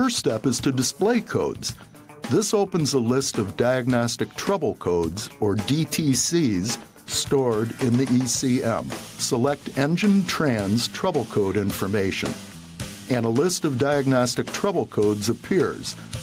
step is to display codes. This opens a list of Diagnostic Trouble Codes, or DTCs, stored in the ECM. Select Engine Trans Trouble Code Information, and a list of diagnostic trouble codes appears,